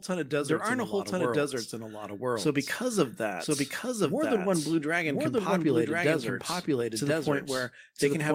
there aren't a whole ton of deserts in a lot of worlds so because of that more than one blue dragon can populate a desert to the point where they can have